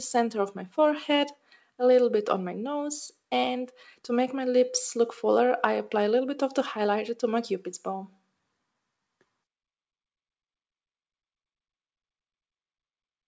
center of my forehead a little bit on my nose and to make my lips look fuller I apply a little bit of the highlighter to my cupid's bow